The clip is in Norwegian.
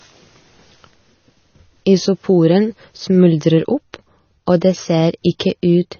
Isoporen smuldrer opp, og det ser ikke ut,